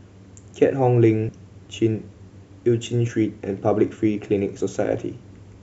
Keat Hong Link Chin Eu Chin Street and Public Free Clinic Society